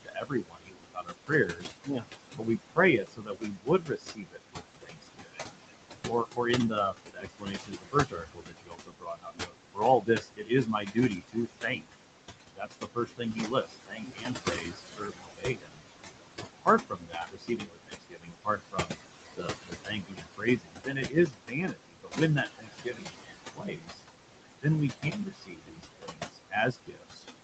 to everyone, even without our prayers. Yeah. But we pray it so that we would receive it with thanksgiving. Or, or in the, the explanation of the first article that you also brought up, you know, for all this, it is my duty to thank. That's the first thing he lists thank mm-hmm. and praise, serve and obey him. Apart from that, receiving it with thanksgiving, apart from the, the thanking and praising, then it is vanity. But when that thanksgiving is in place, then we can receive these things as gifts with